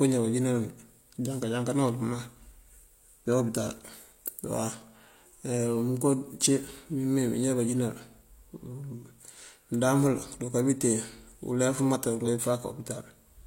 banjínal wí bañaan këënjank këënjankanor këyá opital. Kënko cí mímeemí já banjínal mëëndáan bël duka bí teen ulef mantaţ këyá bëfá opital.